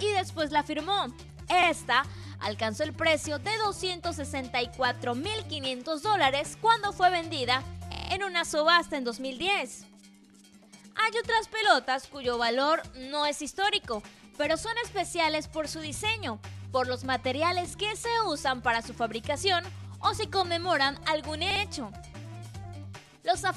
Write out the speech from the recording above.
y después la firmó. Esta alcanzó el precio de 264.500 dólares cuando fue vendida en una subasta en 2010. Hay otras pelotas cuyo valor no es histórico, pero son especiales por su diseño, por los materiales que se usan para su fabricación o si conmemoran algún hecho. Los